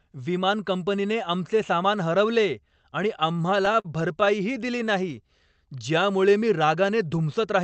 विमान कंपनीने आमचे सामान हरवले आणि आम्हाला भरपाईही दिली नाही, ज्यामुळे मी रागाने धुमसत